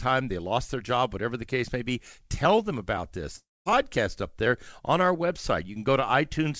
time, they lost their job, whatever the case may be, tell them about this. podcast up there on our website. You can go to iTunes,